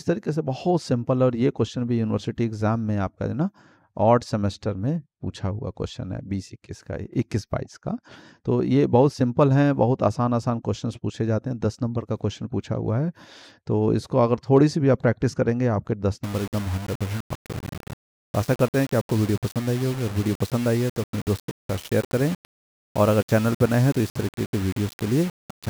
इस तरीके से बहुत सिंपल और ये क्वेश्चन भी यूनिवर्सिटी एग्जाम में आपका जो ना ऑर्ड सेमेस्टर में पूछा हुआ क्वेश्चन है बीस इक्कीस का इक्कीस बाईस का तो ये बहुत सिंपल हैं बहुत आसान आसान क्वेश्चंस पूछे जाते हैं दस नंबर का क्वेश्चन पूछा हुआ है तो इसको अगर थोड़ी सी भी आप प्रैक्टिस करेंगे आपके दस नंबर एकदम हंड्रेड परसेंट पक्के हो जाएंगे तो आशा करते हैं कि आपको वीडियो पसंद आई होगी अगर वीडियो पसंद आई है तो अपने दोस्तों के साथ शेयर करें और अगर चैनल पर नए हैं तो इस तरीके के वीडियोस के लिए